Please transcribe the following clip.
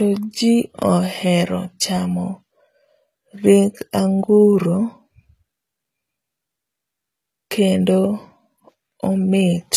ji ohero chamo ring anguro kendo omit.